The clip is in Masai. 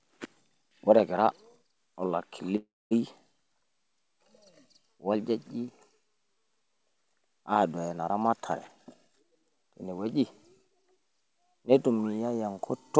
ore egira olakili oljaji aduuya ina ramatare teine wueji nitumiyae enkutuk